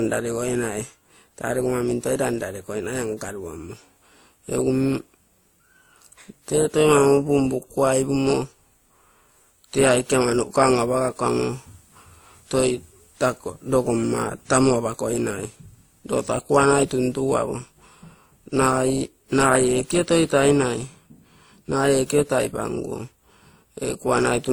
lan-laregoinai. Taa logomma min toi lanlaarekoinai anakaruo-mmo. Egu mm tee toi maumoriro punpuku-aipumo tee aike amanoko anapagakamo toi logomma tama apakoinai, lo taa kunai tuntugu apo, nagai ekio toi tainai, nagai ekio taipanguo ee kuanai